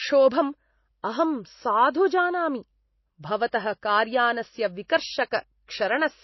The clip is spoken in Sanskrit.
क्षोभम् अहं साधु जानामि, भवतः कार्यानस्य विकर्षकक्षरणस्य